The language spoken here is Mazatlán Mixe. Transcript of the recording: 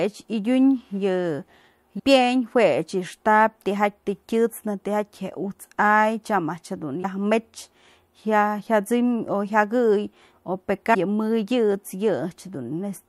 a'ax yadyun pyëñ jue a'ax yaxtap tijatyë të tyët'snë, tijatyë je ut's ay tyam a'ax jedun yaj mech, jyasëm jyakëy o pë yë mey dyët's yë a'ax dun este